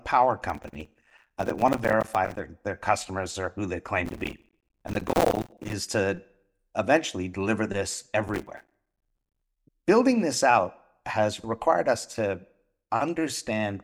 power company, uh, that want to verify their, their customers are who they claim to be. And the goal is to eventually deliver this everywhere. Building this out has required us to understand